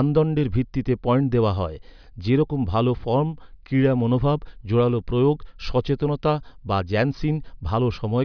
মানদণ্ডের ভিত্তিতে পয়েন্ট দেওয়া হয়, যেরকম ভাল ফর্ম, ক্রীড়া মনোভাব, জোরালো প্রয়োগ, সচেতনতা জ্যানশিন, ভাল